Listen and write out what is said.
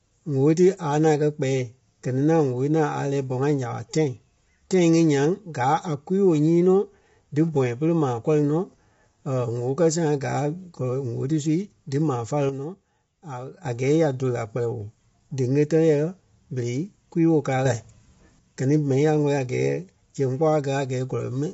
ŋ̀óo ti a ŋaŋ kɛ̀ kpɛɛ gɛ ni ŋaŋ ŋóo ŋaŋ a lɛ́ɛ Bong County nya ɓa tãi. Tãi ŋí nyaŋ gaa a kwii-woo nyii nɔ dí bɔ̃yɛ pere maa kɔ́ri nɔ ŋ̀óo kɛ sãa gáa kɔlɔi ŋ̀óo ti sui dímaa fáleŋ nɔ a- a gɛɛ ya dóli la a kpɛlɛɛ woo diŋ e tɛ̀ yɛ̂ berei kwii-woo káa la. Gɛ ni mɛni ŋa kɛ́ wɛlii a gɛɛ zɛŋ kpɔ́ a gaa a gɛɛ kɔlɔi mɛni